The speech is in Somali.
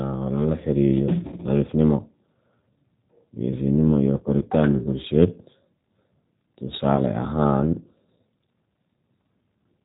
ah oo lala xiriiriyo nadiifnimo, geesinimo, iyo koritaan bulsheed. Tusaale ahaan,